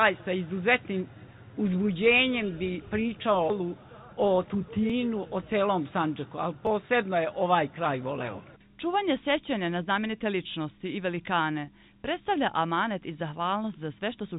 sa izuzetnim uzbuđenjem bi pričao dolu o Tutinu, o celom Sanđaku, ali posebno je ovaj kraj voleo. Čuvanje sećanja na znamenite ličnosti i velikane predstavlja amanet i zahvalnost za sve što su